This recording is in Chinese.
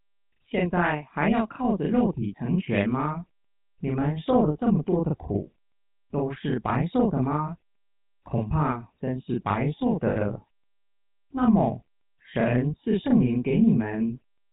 现在还要靠着肉体成全吗？你们受了这么多的苦，都是白受的吗？恐怕真是白受的了。那么，神赐圣灵给你们，